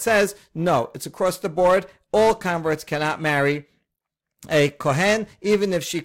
says no. It's across the board. All converts cannot marry a kohen, even if she